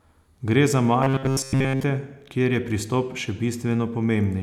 Gre za male paciente, kjer je pristop še bistveno pomembnejši.